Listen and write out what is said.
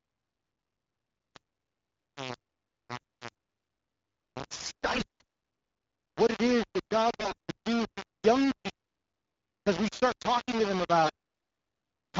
down, be, be seen and, and not heard. And we stifle what it is that God wants to do through young people because we start talking to them about